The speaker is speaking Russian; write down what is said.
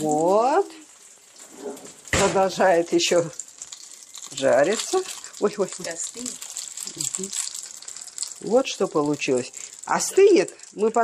Вот. Продолжает еще жариться. Ой, ой, ой. Остынет. Вот что получилось. Остынет. Мы